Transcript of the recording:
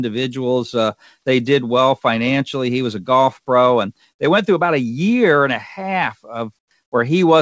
individuals uh, they did well financially he was a golf pro and they went through about a year and a half of where he